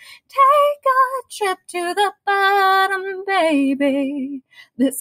Take a trip to the bottom, baby. This